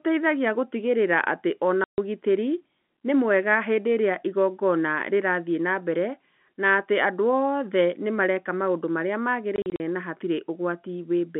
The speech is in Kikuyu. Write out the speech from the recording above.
nĩgũteithagia gũtigĩrĩra atĩ ona ũgitĩri nĩ mwega hĩndĩ ĩrĩa igongona rĩrathiĩ nambere na atĩ andũ othe nĩmareka maũndũ marĩa magĩrĩire na hatirĩ ũgwati wĩ